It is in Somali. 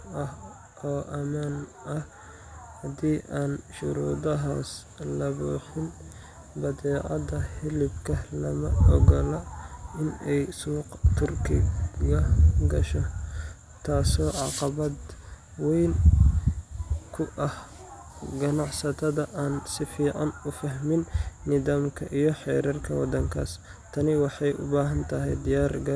ah oo ammaan ah. Haddii aan shuruudahaas la buuxin, badeecada hilibka lama oggola in ay suuqa Turkiga gasho, taasoo caqabad weyn ku ah ganacsatada aan si fiican u fahmin nidaamka iyo xeerarka wadankaas. Tan waxay u baahan tahay diyaar